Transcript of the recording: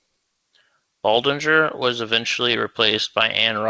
Baldinger was eventually replaced by Anne